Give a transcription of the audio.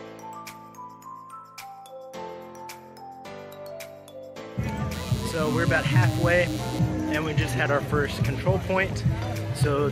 we're about halfway and we just had our first control point. So